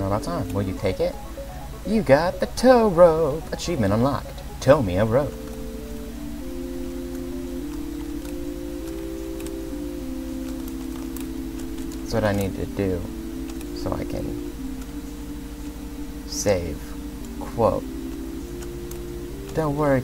robot's arm. Will you take it? You got the tow rope! Achievement unlocked. Tow me a rope. That's what I need to do so I can save. Quote. Don't worry,